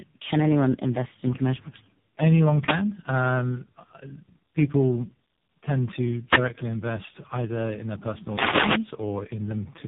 can anyone invest in commercial property? Anyone can. Um, people tend to directly invest either in their personal names or in limited